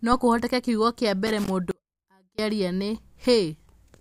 No kũhoteke kiugo kĩa mbere mũndũ angĩaria nĩ 'hey!'